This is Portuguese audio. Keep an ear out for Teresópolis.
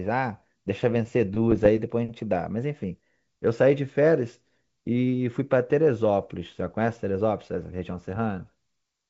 ah, deixa vencer duas aí, depois a gente dá. Mas enfim, eu saí de férias e fui para Teresópolis. Você conhece Teresópolis, essa região serrana?